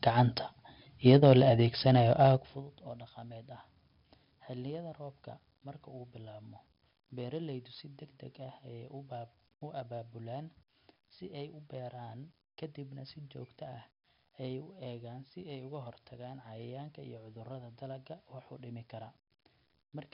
gacanta iyado laadegsanayo aag fudud oo daqamed ah, xiliyada robka, marki u bilabmo, beraleyda sida dagdag ah ay u ababulaan sii ay u beraan, kadibna sii jogta ah ay uegan si ay oguxoryagan cauayanka iyo cudurada dalaga wax udimikara, marka